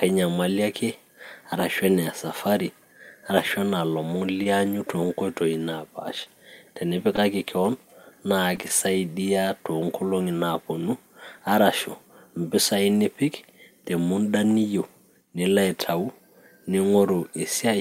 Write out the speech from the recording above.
nyamali ake arashu enaa e safari arashu enaa ilomon lianyu toonkoitoi naapasha tenipikaki kewon naa kisaidiya toonkolong'i naaponu arashu impisai nipik te munda niyieu nilo aitau ning'oru esiai